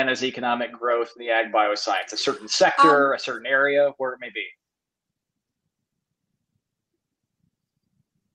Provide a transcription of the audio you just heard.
economic growth in the ag bioscience? A certain sector, um, a certain area, where it may be?